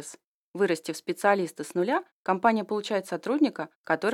Вырастив специалиста с нуля, компания получает сотрудника, который